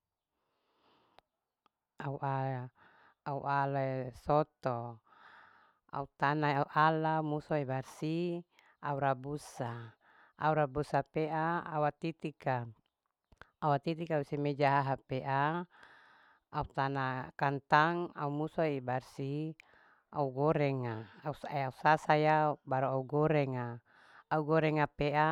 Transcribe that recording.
Au ala, au ala soto au tana au ala musue barsih au rabusa au rabusa peaa awatitika. awatitika ause mejahaha pea au tana kantang au musue barsih au gorenga ew au sasaya bara au gorenga au gorenga pea